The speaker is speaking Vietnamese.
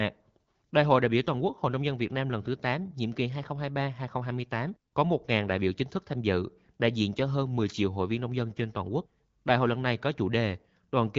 mạc. Đại hội đại biểu toàn quốc Hội Nông dân Việt Nam lần thứ 8, nhiệm kỳ 2023-2028 có 1.000 đại biểu chính thức tham dự, đại diện cho hơn 10 triệu hội viên nông dân trên toàn quốc. Đại hội lần này có chủ đề Đoàn